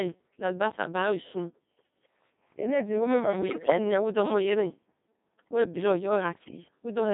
lelibasi baeoisu andia uwemumauyara nina wedomurare webiroyo oatie